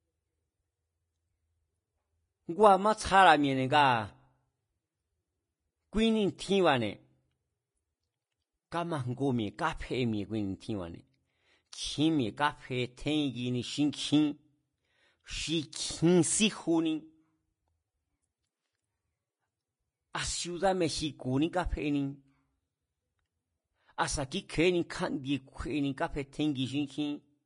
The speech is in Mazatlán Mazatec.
ngua̱ matsjara̱ mi̱e̱ne̱ ngaa̱ kui ni̱tjinba̱ne̱, kamangu mi̱e̱ kafe mi̱e̱ kui ni̱tjinba̱ne̱, nkjín mi̱e̱ kafetjéngini xínkjín, xi kjin síjuni, a ciudád mexico̱ní kafeni asa̱ kíkje̱éní kjandie kafeni káfetjéngi xínkjín,